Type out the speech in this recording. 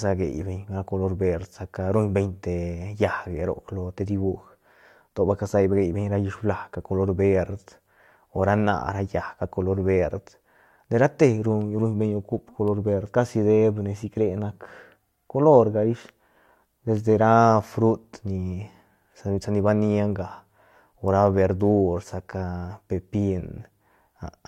casageibeñ ra color verd sa ca ruñ beñ te llaäque roc te bibuj to ba casageibeñ llisblaja color verd o ra na ra llaäcga color verd de ra te rum- rumbeñ ocup color verd cashi deeb nesicre nac colorga ish desde ra frut ni sa- sa ni ba nia nga o ra verdur sa ca pepin